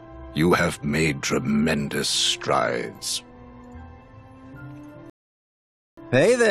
you have made tremendous strides. Hey